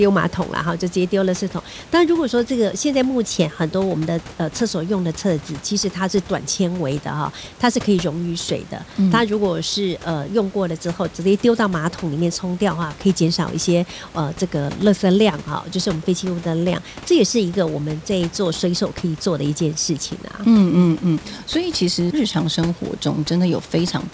丢马桶了哈，就直接丢了厕桶。但如果说这个现在目前很多我们的呃厕所用的厕纸，其实它是短纤维的哈，它是可以溶于水的。它如果是呃用过了之后直接丢到马桶里面冲掉的话，可以减少一些呃这个垃圾量哈，就是我们废弃物的量。这也是一个我们在做水手可以做的一件事情啊。嗯嗯嗯，所以其实日常生活中真的有非常